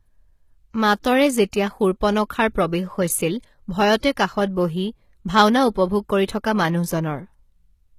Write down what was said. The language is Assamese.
মাতৰে যেতিয়া শূপৰ্নখাৰ প্ৰৱেশ হৈছিল ভয়তে কাষত বহি ভাওনা উপভোগ কৰি থকা মানুহজনৰ